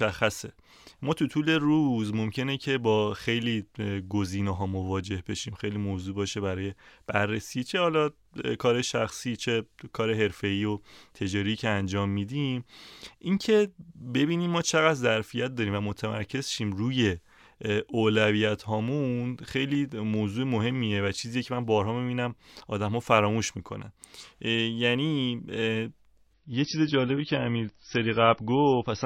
مشخصه ما تو طول روز ممکنه که با خیلی گزینه ها مواجه بشیم خیلی موضوع باشه برای بررسی چه حالا کار شخصی چه کار حرفه‌ای و تجاری که انجام میدیم اینکه ببینیم ما چقدر ظرفیت داریم و متمرکز شیم روی اولویت هامون خیلی موضوع مهمیه و چیزی که من بارها میبینم آدم ها فراموش میکنن یعنی یه چیز جالبی که امیر سری قبل گفت اصلا